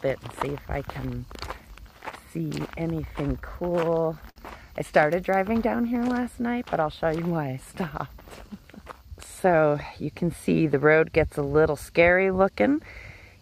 bit and see if I can see anything cool. I started driving down here last night, but I'll show you why I stopped. so you can see the road gets a little scary looking,